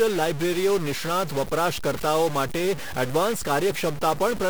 લાઈબ્રેરીઓ નિષ્ણાત વપરાશકર્તાઓ માટે એડવાન્સ્ડ કાર્યક્ષમતા પણ